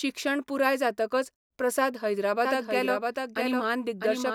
शिक्षण पुराय जातकच प्रसाद हैदराबादाक गेलो आनी म्हान दिग्दर्शक